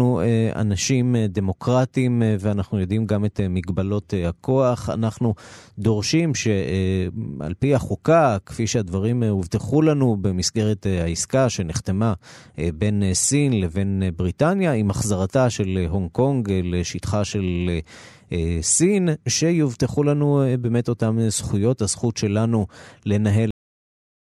אה, אנשים דמוקרטים ואנחנו יודעים גם את מגבלות הכוח, אנחנו דורשים שעל פי החוקה, כפי שהדברים הובטחו לנו במסגרת העסקה שנחתמה בין סין לבין בריטניה, עם החזרתה של הונג קונג לשטחה של... אה, סין, שיובטחו לנו אה, באמת אותן זכויות, הזכות שלנו לנהל